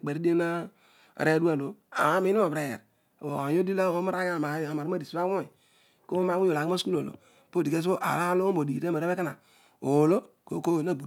ikpenridieh arooy odual obho ama uioumio roo bereer aka vaghi nadiabh arooy kedio oiar ola ama ulogbom odighi tenerua rosy obho eko ha oolo kooy kooy ha